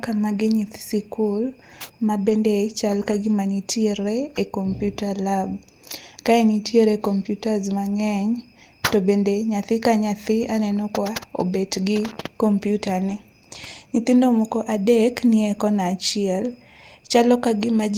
ka magi nyithi sikul mabende chal kagima nitiere e computer lab. Kae nitiere kompiutas mang'eny to bende nyathi ka nyathi aneno ka obetgi kompiutane. Nyithindo moko adek nie kona achiel, chalo kagima